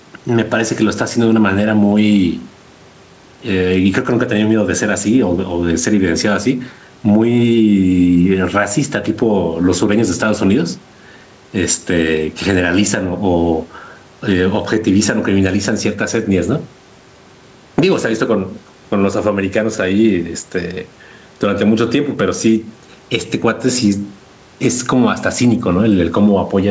me parece que lo está haciendo de una manera muy, eh, y creo que nunca he tenido miedo de ser así o, o de ser evidenciado así, muy racista, tipo los sureños de Estados Unidos, este, que generalizan o, o, eh, objetivizan o criminalizan ciertas etnias, ¿no? Digo, se ha visto con, con los afroamericanos ahí, este, durante mucho tiempo, pero sí, este cuate sí es como hasta cínico, ¿no? El, el cómo apoya